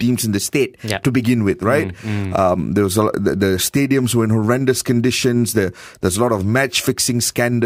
teams in the state to begin with, right? Mm, mm. Um, there was a, the, the, stadiums were in horrendous conditions. there's a lot of match fixing scandals.